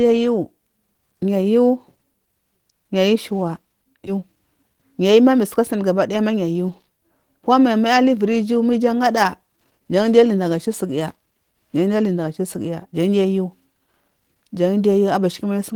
giyu yu ayu shawa ayu yu ayuma mayu suka sini gaba dayama yu ayu ko manayu amoyi alivivi iju ma iju angada jan giya aliviri iju ma iju angada jan giya alidaya chu sufiya jan giya alidaga chu sugiya jan giya ali ndaga chu sugiya chu sugiya jan guya ayu jan amir ngufudu abasakama sun